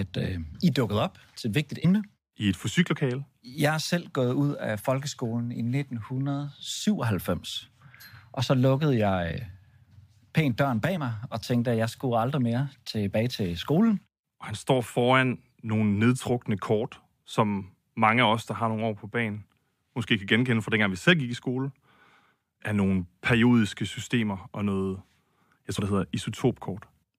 at øh, I dukkede op til et vigtigt emne. I et fysiklokale. Jeg er selv gået ud af folkeskolen i 1997, og så lukkede jeg øh, pænt døren bag mig og tænkte, at jeg skulle aldrig mere tilbage til skolen. Og han står foran nogle nedtrukne kort, som mange af os, der har nogle år på banen, måske kan genkende fra dengang, vi selv gik i skole, af nogle periodiske systemer og noget, jeg tror, det hedder isotopkort.